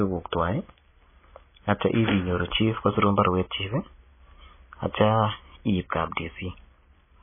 sigiguuk twaai iih , otyoo ibenyoru chief kosiruun barweet chief iih oot yoo iib kap district comissioner